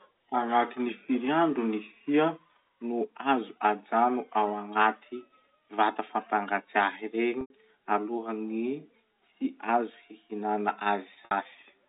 Agnatin'ny firy andro gny fia no azo ajano ao agnaty vata fapangatsiahy regny alohan'ny tsy azo hihinana azy sasy?